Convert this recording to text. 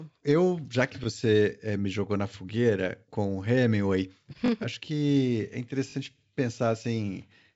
Eu, já que você é, me jogou na fogueira com o Hemingway, acho que é interessante pensar assim,